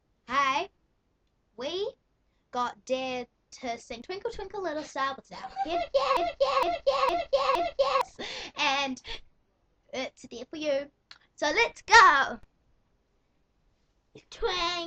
we got dared to sing Twinkle Twinkle Little Star with our head yes. and it's there for you. So let's go.